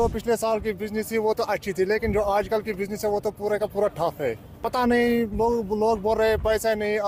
तो पिछले साल की बिजनेस थी वो तो अच्छी थी लेकिन जो आजकल की बिजनेस है वो तो पूरे का पूरा ठप है पता नहीं लोग लोग बोल रहे पैसे नहीं